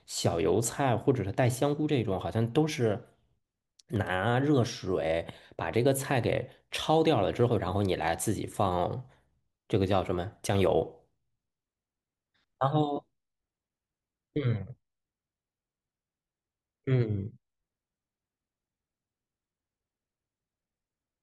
小油菜或者是带香菇这种，好像都是拿热水把这个菜给焯掉了之后，然后你来自己放这个叫什么酱油，然后嗯嗯，